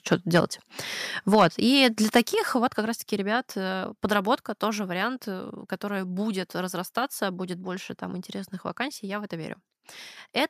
что-то делать. Вот. И для таких вот как раз-таки ребят э, подработка тоже вариант, э, который будет разрастаться, будет больше там интересных вакансий, я в это верю. Это